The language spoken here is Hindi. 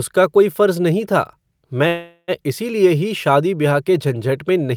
उसका कोई फ़र्ज़ नहीं था, मैं इसीलिए ही शादी ब्याह के झंझट में नहीं